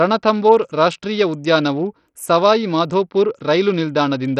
ರಣಥಂಭೋರ್ ರಾಷ್ಟ್ರೀಯ ಉದ್ಯಾನವು ಸವಾಯಿ ಮಾಧೋಪುರ್ ರೈಲು ನಿಲ್ದಾಣದಿಂದ